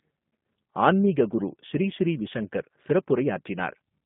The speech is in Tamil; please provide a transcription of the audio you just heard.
ஆன்மீக குரு ஶ்ரீ ஶ்ரீவிசங்கர் சிறப்புரையாற்றினார்.